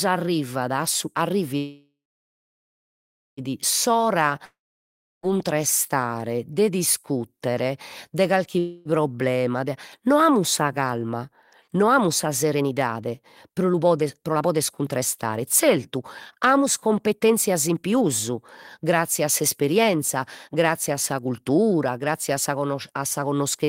s'arrivat a arrivit s'ora cuntrestare, de discutere, de carchi problema no amus sa calma, no amus sa serenidade pro lu poder pro la poder cuntrestare, zertu amus cumpetenzias in pius, grazzie a s'esperienzia, grazzie a sa cultura, grazzie a sa connoschenzia